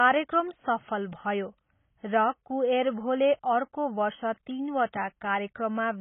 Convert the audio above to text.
कार्यक्रम सफल भयो र कुएर्भोले अर्को वर्ष तिनवटा कार्यक्रममा